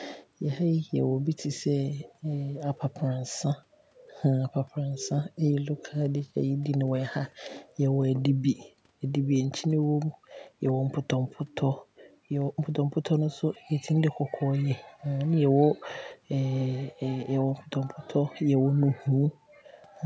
yɛha yi yɛwɔ bi te sɛ aprapransa, aprapransa yɛ local dish a yɛdi no wɔ ha, yɛwɔ Adibi, adibi a nkyene wɔ mu. Yɛwɔ mpotɔmpotɔ, mpotɔmpotɔ no nso yɛtumi de kɔkɔɔ yɛ ne yɛ wɔ yɛwɔ mpotɔmpotɔ ne yɛwɔ nuhuu,